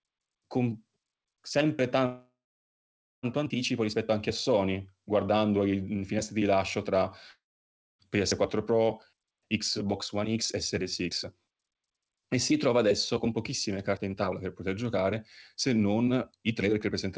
con sempre tanto anticipo rispetto anche a Sony, guardando le finestre di rilascio tra PS4 Pro, Xbox One X e Series X. E si trova adesso con pochissime carte in tavola per poter giocare, se non i trailer che presenterà